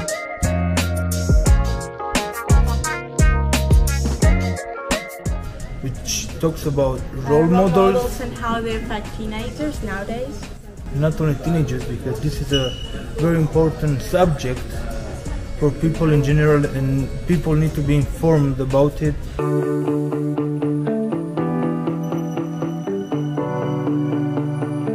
talks about uh, role, uh, models. models. and how they affect teenagers nowadays. Not only teenagers, because this is a very important subject for people in general, and people need to be informed about it.